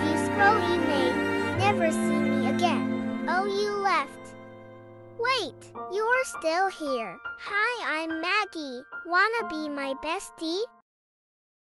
though you may never see me again. Oh, you left. Wait, you're still here. Hi, I'm Maggie. Wanna be my bestie?